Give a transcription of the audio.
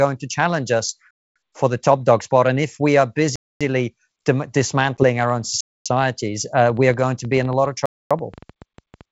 going to challenge us for the top dog spot. And if we are busily dismantling our own societies, uh, we are going to be in a lot of trouble. Right now,